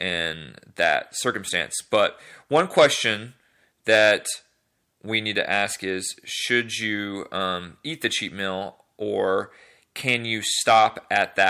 in that circumstance. But one question that we need to ask is should you um, eat the cheat meal or can you stop at